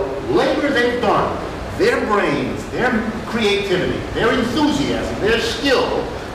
labor they've done, their brains, their creativity, their enthusiasm, their skill,